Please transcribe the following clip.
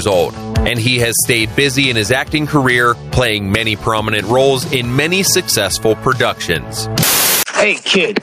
old and he has stayed busy in his acting career, playing many prominent roles in many successful productions. Hey, kid,